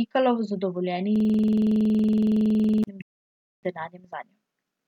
zatikalo z dovoljenji, dodatnim denarjem zanjo.